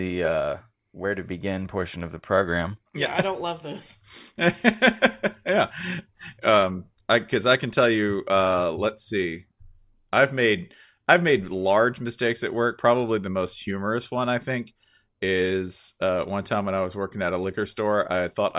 the uh, where to begin portion of the program. Yeah, I don't love this. yeah, um, because I, I, can tell you. Uh, let's see, I've made I've made large mistakes at work. Probably the most humorous one I think is uh, one time when I was working at a liquor store. I thought